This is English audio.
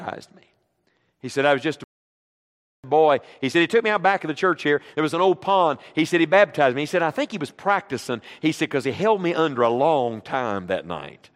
me. He said, I was just a boy. He said, He took me out back of the church here. There was an old pond. He said, He baptized me. He said, I think he was practicing. He said, Because he held me under a long time that night.